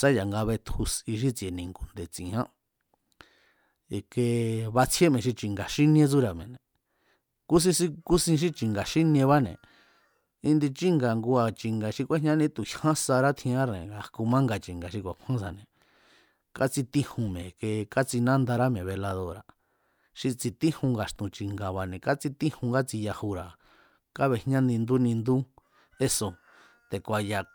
sa ya̱nga betju si xí tsi̱e̱ ni̱ngu̱ nde̱tsi̱nján ike batsjíé mi̱e̱ xi chi̱nga̱ xíníe tsúra̱ mi̱e̱ne̱ kúsín sík, kúsin xí chi̱nga̱ xíniebáne̱ ndi chínga̱ ngua̱ chi̱nga̱ xi kúejñaán ni̱ítu̱ jyán sará tjin-árne̱ nga a̱ jku mánga chi̱nga̱ xi ku̱a̱kjúán sabáne̱ kátsítíjun mi̱e̱ ike kátsinandará mi̱e̱ beladora̱ xi tsi̱tíjun nga̱stu̱n chi̱nga̱ba̱ne̱. kátsítíjun ngátsi yajura̱ kábejñá nindú nindú eso̱ te̱ku̱a̱ ya̱